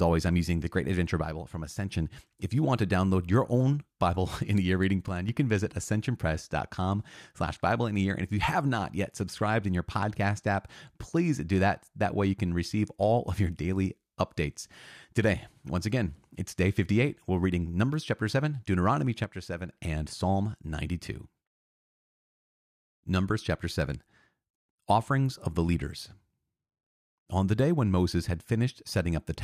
always, I'm using the Great Adventure Bible from Ascension. If you want to download your own Bible in a Year reading plan, you can visit ascensionpress.com slash Bible in a Year. And if you have not yet subscribed in your podcast app, please do that. That way you can receive all of your daily updates. Today, once again, it's day 58. We're reading Numbers chapter 7, Deuteronomy chapter 7, and Psalm 92. Numbers chapter 7 Offerings of the Leaders. On the day when Moses had finished setting up the